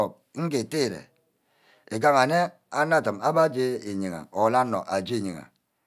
ke ere igaha nne ane edim aba aje iye or anor aye íye